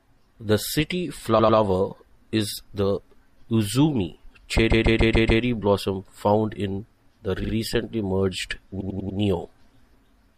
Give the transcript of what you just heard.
The city flower is the usuzumi cherry blossom found in the recently merged Neo.